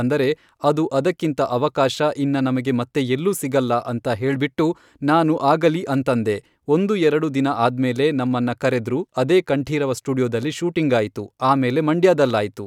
ಅಂದರೆ ಅದು ಅದಕ್ಕಿಂತ ಅವಕಾಶ ಇನ್ನ ನಮಗೆ ಮತ್ತೆ ಎಲ್ಲೂ ಸಿಗಲ್ಲ ಅಂತ ಹೇಳ್ಬಿಟ್ಟು ನಾನು ಆಗಲಿ ಅಂತಂದೆ ಒಂದು ಎರಡು ದಿನ ಆದ್ಮೇಲೆ ನಮ್ಮನ್ನ ಕರೆದ್ರು ಅದೇ ಕಂಠೀರವ ಸ್ಟುಡಿಯೋದಲ್ಲಿ ಶೂಟಿಂಗಾಯಿತು ಆಮೇಲೆ ಮಂಡ್ಯಾದಲ್ಲಾಯಿತು.